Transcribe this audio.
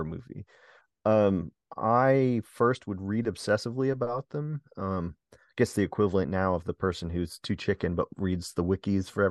movie um i first would read obsessively about them um i guess the equivalent now of the person who's too chicken but reads the wikis for